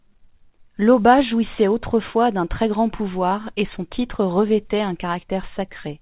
L'oba jouissait autrefois d'un très grand pouvoir et son titre revêtait un caractère sacré.